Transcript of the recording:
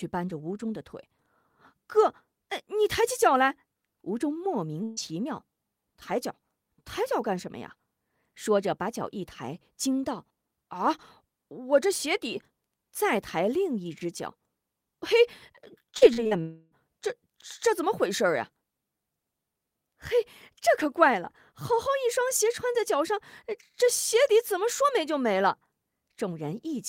扳着吴中的腿：“哥，呃，你抬起脚来。”吴中莫名其妙，抬脚，抬脚干什么呀？说着把脚一抬，惊道：“啊，我这鞋底，再抬另一只脚，嘿，这只也没这这怎么回事呀？”“嘿，这可怪了，好好一双鞋穿在脚上，这鞋底怎么说没就没了？”众人一